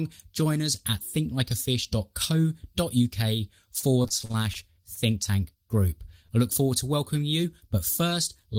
join us at thinklikeafish.co.uk forward slash think tank group. I look forward to welcoming you, but first,